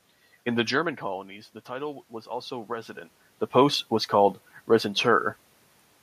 In the German colonies, the title was also Resident; the post was called "Residentur".